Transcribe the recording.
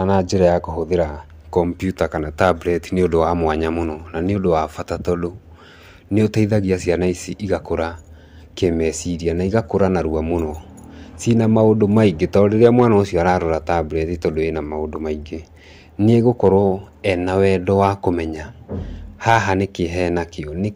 na njĩra ya kũhũthĩra kompiuta kana tablet nĩ ũndũ wa mwanya mũno. Na nĩ ũndũ wa bata tondũ, nĩ ũteithagia ciana ici igakũra, kĩmeciria. Na igakũra narua mũno. Cina maũndũ maingĩ. To rĩrĩa mwana ũcio ararora tablet tondũ ĩna maũndũ maingĩ, nĩ egũkorwo ena wendo wa kũmenya, haha nĩ kĩĩ hena kĩo, nĩ